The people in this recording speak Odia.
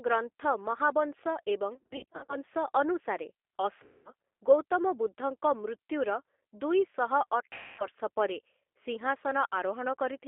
ଗ୍ରନ୍ଥ ମହାବଂଶ ଏବଂ ଦୀପବଂଶ ଅନୁସାରେ, ଅଶୋକ, ଗୌତମ ବୁଦ୍ଧଙ୍କ ମୃତ୍ୟୁର ଦୁଇଶହ ଅଠର ବର୍ଷ ପରେ ସିଂହାସନ ଆରୋହଣ କରିଥିଲେ